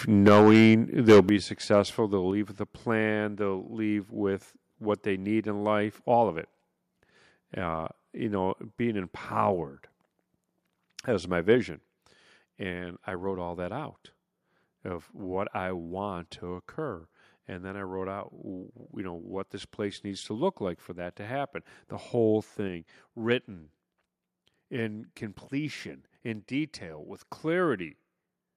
knowing they'll be successful. They'll leave with a plan. They'll leave with what they need in life, all of it. Uh, you know, being empowered. That my vision. And I wrote all that out of what I want to occur. And then I wrote out, you know, what this place needs to look like for that to happen. The whole thing written in completion, in detail, with clarity.